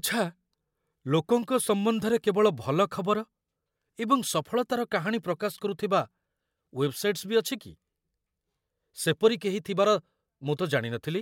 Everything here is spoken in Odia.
ଆଚ୍ଛା, ଲୋକଙ୍କ ସମ୍ବନ୍ଧରେ କେବଳ ଭଲ ଖବର ଏବଂ ସଫଳତାର କାହାଣୀ ପ୍ରକାଶ କରୁଥିବା ୱେବ୍‌ସାଇଟ୍‌ସ ବି ଅଛି କି? ସେପରି କେହି ଥିବାର ମୁଁ ତ ଜାଣି ନଥିଲି।